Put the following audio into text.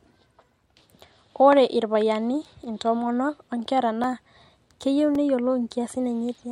Ore Irpayiani, intomonok, onkera naa keyieu neyiolou inkiasin enye tiang.